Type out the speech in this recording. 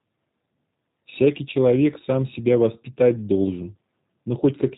Всякий человек сам себя воспитать должен - ну хоть как